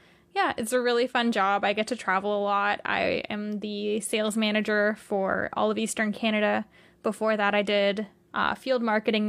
yeah, it's a really fun job. I get to travel a lot. I am the sales manager for all of Eastern Canada. Before that, I did uh, field marketing